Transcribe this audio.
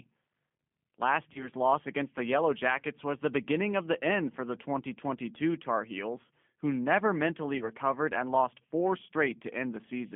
Last year's loss against the Yellow Jackets was the beginning of the end for the 2022 Tar Heels, who never mentally recovered and lost four straight to end the season.